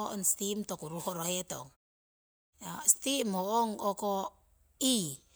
ongkoh steam toku ruhorohetong stem ho ong o'ko ii